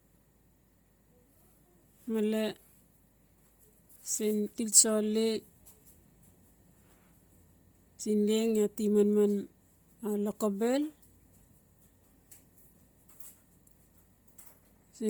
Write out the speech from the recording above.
mela siin til tsoli siin iaa ti manman lokobel siin